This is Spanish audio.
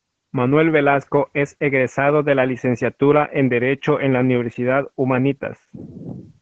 Manuel Velasco es egresado de la Licenciatura en Derecho en la Universidad Humanitas.